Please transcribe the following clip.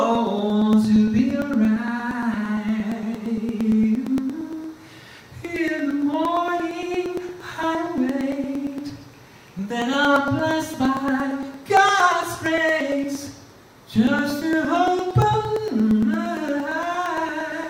to be alright. In the morning I wait, then I'm blessed by God's grace, just to open my